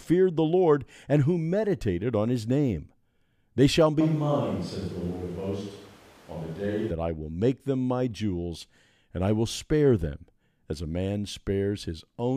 feared the Lord and who meditated on his name. They shall be mine, says the Lord of hosts on the day that I will make them my jewels, and I will spare them as a man spares his own